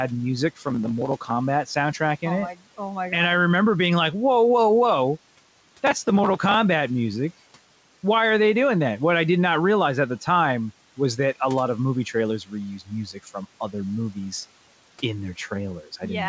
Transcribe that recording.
had music from the mortal kombat soundtrack in oh it my, oh my god and i remember being like whoa whoa whoa that's the mortal kombat music why are they doing that? What I did not realize at the time was that a lot of movie trailers reuse music from other movies in their trailers. I didn't